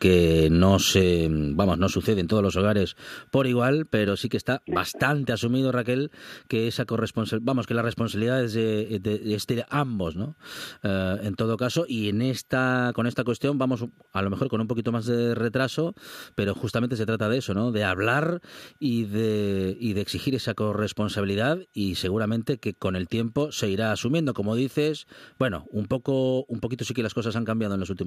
aunque no se, vamos, no sucede en todos los hogares por igual, pero sí que está bastante asumido, Raquel, que esa corresponsabilidad, vamos, que la responsabilidad de, este, de, ambos, ¿no? Eh, en todo caso, y en esta, con esta cuestión vamos a lo mejor con un poquito más de retraso, pero justamente se trata de eso, ¿no? De hablar y de, y de exigir esa corresponsabilidad y seguramente que con el tiempo se irá asumiendo, como dices, bueno, un un poco, un poquito sí que las cosas han cambiado en los últimos